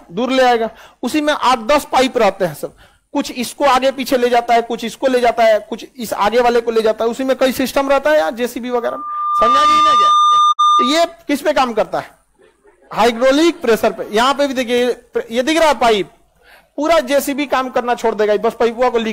दूर ले आएगा उसी में आठ दस पाइप रहते हैं सब कुछ इसको आगे पीछे ले जाता है कुछ इसको ले जाता है कुछ इस आगे वाले को ले जाता है उसी में कई सिस्टम रहता है यार जेसीबी वगैरह समझ आ गई ना क्या तो ये किस पे काम करता है हाइड्रोलिक प्रेशर पे यहां पे भी देखिए ये दिख रहा है पाइप पूरा जेसीबी काम करना छोड़ देगा बस पाइपुआ को लीक